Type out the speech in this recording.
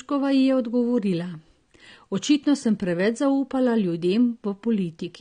ji je odgovorila: 'Očitno sem preveč zaupala ljudem v politiki.